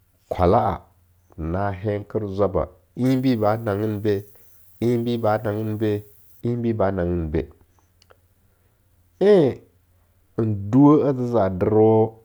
kwala'a na henker zwaba enbiba nanggenbe, enbi ba nanggenbe, enbi ba ba nanggenbe, en duweh-eh a za za derwo